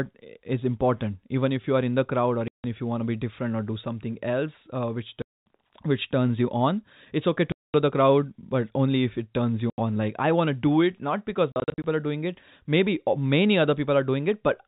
is important even if you are in the crowd or if you want to be different or do something else uh, which which turns you on. It's okay to the crowd, but only if it turns you on. Like, I want to do it, not because the other people are doing it. Maybe uh, many other people are doing it, but